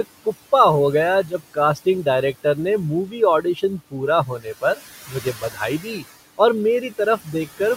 कुप्पा हो गया जब कास्टिंग डायरेक्टर ने मूवी ऑडिशन पूरा होने पर मुझे बधाई दी और मेरी तरफ देखकर